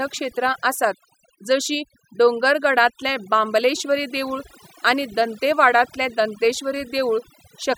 तीर्थक्षेत्रां आसात, जशीं डोंगरगडांतलें बांबलेश्वरी देवूळ आनी दंतेवाडांतलें दंतेश्वरी देवूळ,